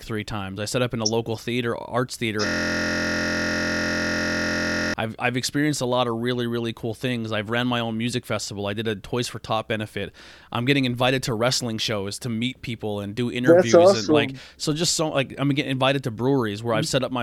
three times. I set up in a local theater, arts theater I've I've experienced a lot of really really cool things. I've ran my own music festival. I did a Toys for Tots benefit. I'm getting invited to wrestling shows to meet people and do interviews awesome. and like so just so like I'm getting invited to breweries where I've set up my